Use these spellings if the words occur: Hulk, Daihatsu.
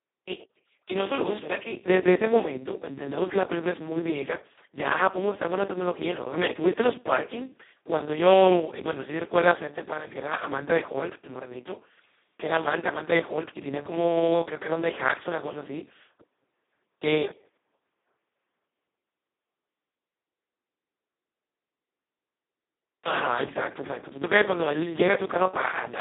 Y, y no solo eso, era que desde ese momento, entendamos que la película es muy vieja, ya Japón mostraba una tecnología enorme. ¿Tuviste los parking? Cuando yo, y bueno, no sé si recuerdas a este pana que era amante de Hulk, el moranito, que era amante, amante de Hulk, y tenía como, creo que era un Daihatsu, una cosa así. Eh, Ajá, exacto, exacto. Tú te fijas cuando él llega a su carro pa- al-